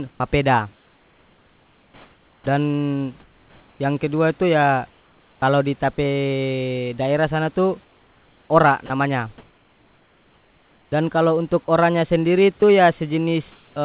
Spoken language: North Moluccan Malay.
papeda dan yang kedua itu ya kalo di ta pe daerah sana tu ora namanya dan kalo untuk oranya sendiri itu ya sejenis